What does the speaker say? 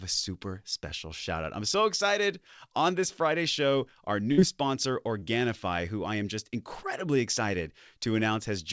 a super special shout out. I'm so excited on this Friday show. Our new sponsor, Organifi, who I am just incredibly excited to announce, has